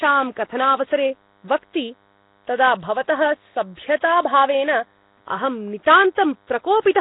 कथनावसरे वक्ति तदा भवतः सभ्यताभावेन अहं नितान्तं प्रकोपितः